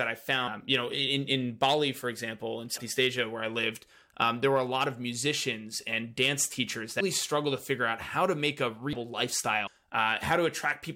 that I found um, you know, in, in Bali, for example, in Southeast Asia where I lived, um, there were a lot of musicians and dance teachers that really struggled to figure out how to make a real lifestyle, uh, how to attract people